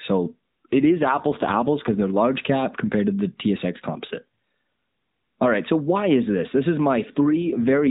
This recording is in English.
So it is apples to apples because they're large cap compared to the TSX composite. All right, so why is this? This is my three very